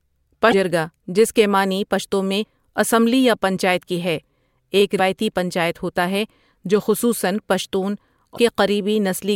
جرګہ جس کے معنی پشتو میں اسمبلی یا پنچایت کی ہے ایک روایتی پنچایت ہوتا ہے جو خصوصا پشتون کے قریبی نسلی